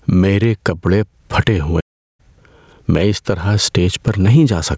میرے کپڑے پھٹے ہوئے میں اس طرح اسٹیج پر نہیں جا